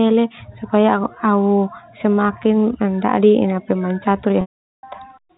ahele supaya au semakin dadi pemain catur yang